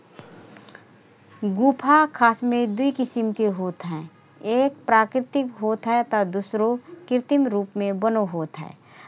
गुफा खासमे दुई किसिमके होत हएँ । एक प्राकृतिक होतहए त दुसरो कृतिम रूपमे बनो होतहए ।